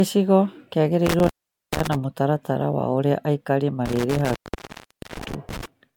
gĩcigo kĩagĩrĩirwo mũtaratara wa ũrĩa aikari